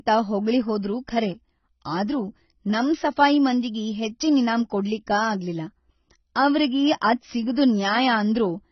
ಹೊಗಳಿಹೋದ್ರು ಖರೇ, ಆದ್ರೂ ನಮ್ ಸಫಾಯಿ ಮಂದಿಗಿ ಹೆಚ್ಚಿನ್‌ ಇನಾಮ್‌ ಕೊಡ್ಲಿಕ್ಕ ಆಗಿಲ್ಲ, ಅವ್ರಗಿ ಅದ್ ಸಿಗದು ನ್ಯಾಯ ಅಂದ್ರೂ